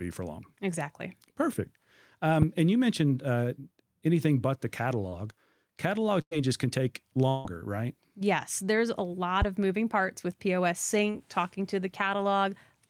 be for long. Exactly. Perfect. Um, and you mentioned uh, anything but the catalog catalog changes can take longer, right? Yes, there's a lot of moving parts with POS sync, talking to the catalog,